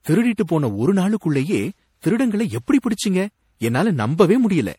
திருடிட்டுப் போன ஒரு நாளுக்குள்ளயே திருடங்களை எப்படி பிடிச்சீங்க என்னால நம்பவே முடியல.